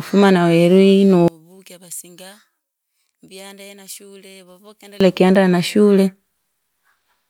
nofuma nawerwi naovukya vasinga, viyandae nashule vevokendelea kiyandaa nashule.